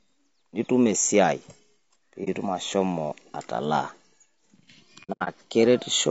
nitum esiai pee itum ashomo atalaa. Naa keretisho